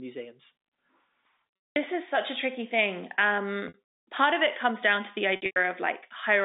museums? This is such a tricky thing. Um, part of it comes down to the idea of like hierarchy